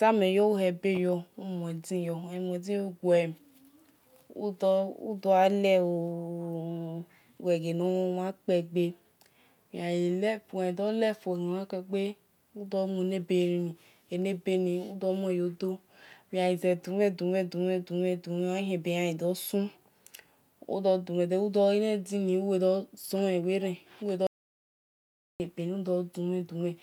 gha-samen yo, whe- ebe yo uhe e- be yo, umue edin yo uguehe. udhole oo bhe- gha no wha- kpe- gbe. eni ebe ni udo mne yi odo udo- gha da mheb uwe gha ze dumhen, dumhen ogha yan dho- sun eni din udo suhen bhe-ereni udho ebeni. Udo- dumhen dumben.